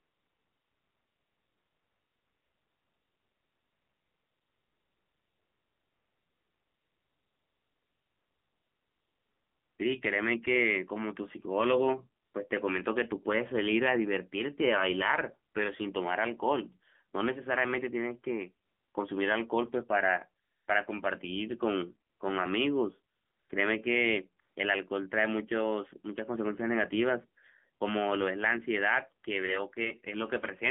Sí, créeme que como tu psicólogo, pues te comento que tú puedes salir a divertirte, a bailar, pero sin tomar alcohol. No necesariamente tienes que consumir alcohol pues para, para compartir con, con amigos. Créeme que el alcohol trae muchos, muchas consecuencias negativas, como lo es la ansiedad, que veo que es lo que presenta